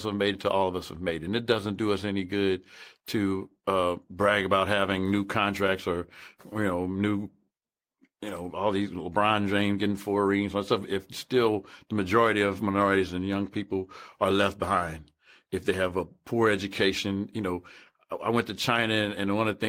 have made it to all of us have made it, and it doesn't do us any good to uh, brag about having new contracts or you know new you know, all these LeBron James getting four rings and stuff, if still the majority of minorities and young people are left behind if they have a poor education. You know, I went to China, and one of the